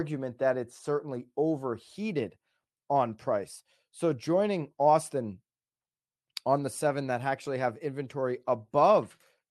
argument that it's certainly overheated on price. So joining Austin on the 7 that actually have inventory above